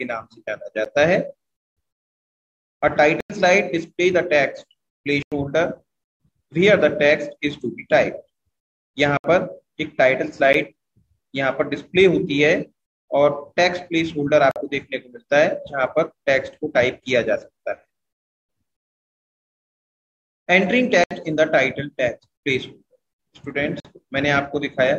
के नाम से जाना जाता है a title slide display the text placeholder where the text is to be type यहाँ पर एक टाइटल स्लाइड यहाँ पर डिस्प्ले होती है और टेक्स्ट प्लेस होल्डर आपको देखने को मिलता है जहां पर टेक्स्ट को टाइप किया जा सकता है entering text in the title text placeholder students मैंने आपको दिखाया